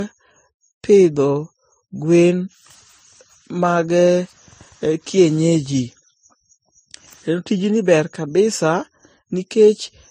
pidho gwen mage kienyeji. Kendo tijni ber kabisa nikech